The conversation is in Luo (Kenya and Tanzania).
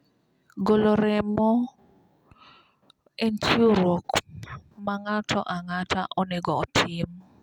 Golo remo en chiwruok ma ng'ato ang'ata onego otim